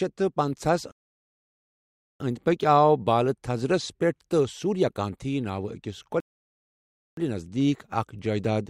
شیتھ تہٕ پنژاہَس أندۍ پكۍ آو بالہٕ تھزرَس پٮ۪ٹھ تہٕ سوریا کانتھی ناوٕ أکِس کۄلہِ نزدیٖک اکھ جایداد